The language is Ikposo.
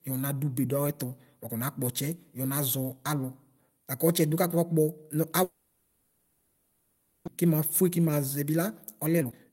yɔna dʋ ʋbe dʋ awɛtʋ wakɔ nakpɔ ɔtsɛ yɔnazɔ alʋ lakʋ ɔtsɛdʋ kafɔkpɔ nʋ kina kimafʋɛ kimazɛ bila ɔlɛ ɛlʋ